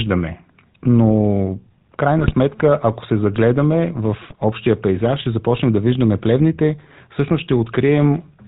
виждаме. Но крайна сметка, ако се загледаме в общия пейзаж и започнем да виждаме плевните, всъщност ще открием